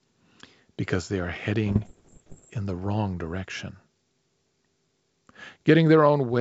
because they are heading in the wrong direction, getting their own